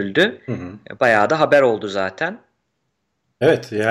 görüldü hı hı. bayağı da haber oldu zaten. Evet